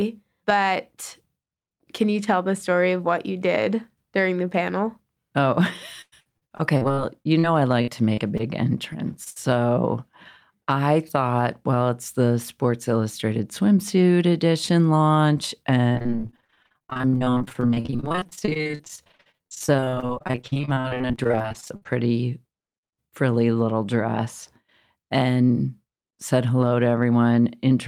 But can you tell the story of what you did during the panel? Oh. okay, well, you know I like to make a big entrance. So I thought, well, it's the Sports Illustrated swimsuit edition launch, and I'm known for making wetsuits. So I came out in a dress, a pretty frilly little dress, and said hello to everyone,